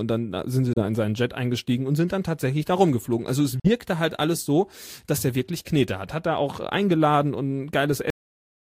und dann äh, sind sie da in seinen Jet eingestiegen und sind dann tatsächlich da rumgeflogen. Also es wirkte halt alles so, dass der wirklich Knete hat. Hat er auch eingeladen und geiles Essen